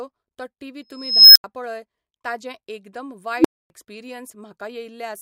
तो टीवी पळय ताजें एकदम वायट एक्सपिरियंस म्हाका येयल्लें आसा.